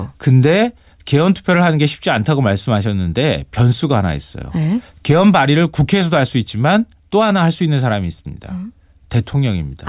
근데 개헌 투표를 하는 게 쉽지 않다고 말씀하셨는데 변수가 하나 있어요. 에? 네. 개헌 발의를 국회에서도 할 수 있지만 또 하나 할 수 있는 사람이 있습니다. 음. 대통령입니다.